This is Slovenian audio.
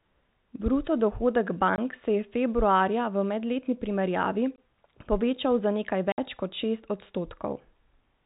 Bruto dohodek bank se je februarja v medletni primerjavi povečal za nekaj več kot šest odstotkov.